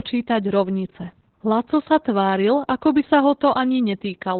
vypočítať rovnice. Laco sa tváril, ako by sa ho to ani netýkalo.